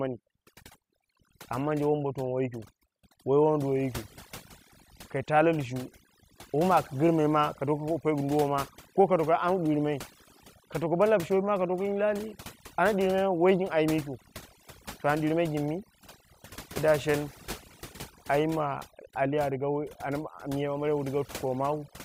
mani. Amma ɓanje wombotuma wai yikiu woi wonduwoi yikiu kaita la lushu, wom aka girmai ma ka doko wupe gin lowo ma, ko ka doko au ɗirimaiyu. Ka doko bo lau showi kma ka doko la'ali, ana ɗiri mai woi gin ayim yikiu. To an ɗirimai gin mi? Kida shen ayim ma ali a rige wu tuke womawu.